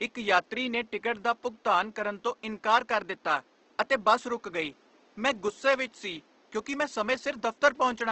ਇੱਕ ਯਾਤਰੀ ਨੇ ਟਿਕਟ ਦਾ ਭੁਗਤਾਨ ਕਰਨ ਤੋਂ ਇਨਕਾਰ ਕਰ ਦਿੱਤਾ, ਅਤੇ ਬੱਸ ਰੁਕ ਗਈ। ਮੈਂ ਗੁੱਸੇ ਵਿਚ ਸੀ ਕਿਉਂਕਿ ਮੈ ਸਮੇਂ ਸਿਰ ਦਫ਼ਤਰ ਪਹੁੰਚਣਾ